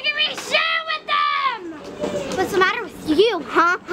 me share with them! What's the matter with you, huh,